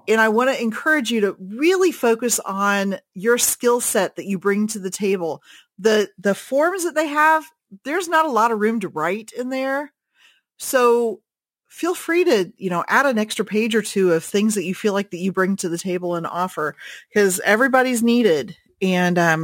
and i want to encourage you to really focus on your skill set that you bring to the table the the forms that they have there's not a lot of room to write in there so feel free to you know add an extra page or two of things that you feel like that you bring to the table and offer because everybody's needed and um